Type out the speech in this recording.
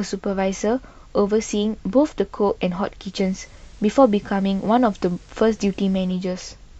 a supervisor overseeing both the cold and hot kitchens before becoming one of the first duty managers